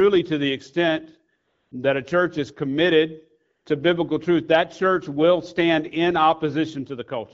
Truly, to the extent that a church is committed to biblical truth, that church will stand in opposition to the culture.